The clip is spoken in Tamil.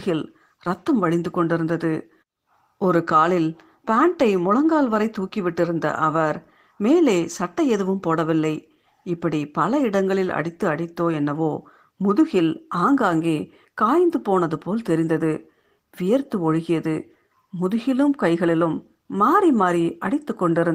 முதுகில் ரத்தம் வழிந்து கொண்டிருந்தது ஒரு காலில் பேண்ட்டை முழங்கால் வரை தூக்கிவிட்டிருந்த அவர் மேலே சட்டை எதுவும் போடவில்லை இப்படி பல இடங்களில் அடித்து அடித்தோ என்னவோ முதுகில் ஆங்காங்கே காய்ந்து போனது போல் தெரிந்தது வியர்த்து ஒழுகியது முதுகிலும் கைகளிலும் மாறி மாறி அடித்து கொண்டிருந்தார்